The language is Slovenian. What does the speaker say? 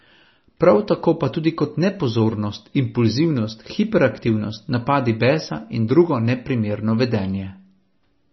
Prav tako pa tudi kot nepozornost, impulzivnost, hiperaktivnost, napadi besa in drugo neprimerno vedenje.